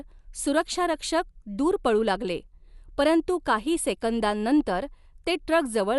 सुरक्षारक्षक दूर पळू लागले, परंतु काही सेकंदांनंतर ते ट्रकजवळ